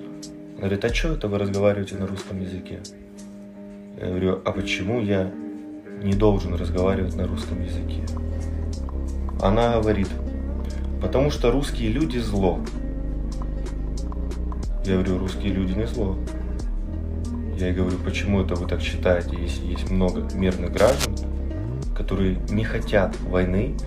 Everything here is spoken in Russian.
Она говорит, а что это вы разговариваете на русском языке? Я говорю, а почему я не должен разговаривать на русском языке? Она говорит, потому что русские люди зло. Я говорю, русские люди не зло. Я ей говорю, почему это вы так считаете, если есть много мирных граждан, которые не хотят войны,